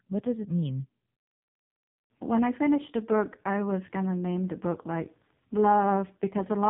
What does it mean? When I finished the book, I was gonna name the book like love because a lot